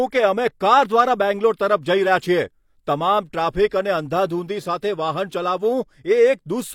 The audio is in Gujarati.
કે અમે કાર દ્વારા બેંગ્લોર તરફ જઈ રહ્યા છીએ. તમામ ટ્રાફિક અને અંધાધૂંધી સાથે વાહન ચલાવવું એ એક